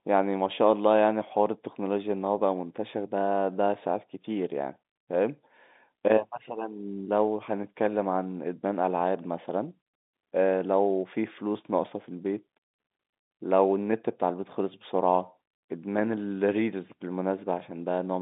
يعني ما شاء الله يعني حوار التكنولوجيا ان هو بقى منتشر ده ده ساعات كتير يعني فاهم آه مثلا لو هنتكلم عن ادمان العاب مثلا آه لو في فلوس ناقصه في البيت لو النت بتاع البيت خلص بسرعه ادمان الريلز بالمناسبه عشان ده نوع